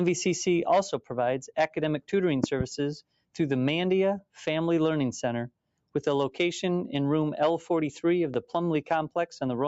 MVCC also provides academic tutoring services through the Mandia Family Learning Center with a location in room L43 of the Plumley Complex on the Rome